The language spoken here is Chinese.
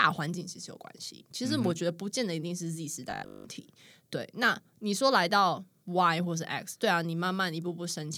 环境其实有关系。其实我觉得不见得一定是 Z 时代的问题。对，那你说来到 Y 或是 X，对啊，你慢慢一步步升